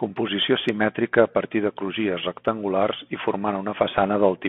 Composició simètrica a partir de crugies rectangulars i formant una façana del